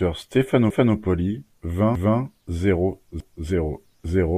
Stéphanopoli, vingt, zéro zéro zéro